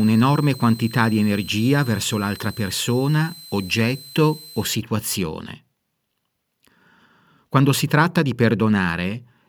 un'enorme quantità di energia verso l'altra persona, oggetto o situazione. Quando si tratta di perdonare,